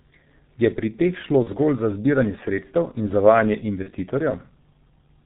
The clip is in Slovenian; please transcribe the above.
Je pri teh šlo zgolj za zbiranje sredstev in zavajanje investitorjev?